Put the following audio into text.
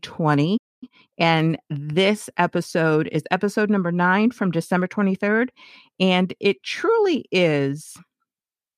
2020. And this episode is episode number nine from December 23rd. And it truly is